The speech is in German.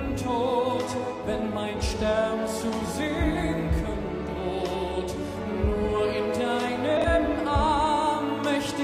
Tod, wenn mein Stern zu sinken droht. Nur in deinem Arm möchte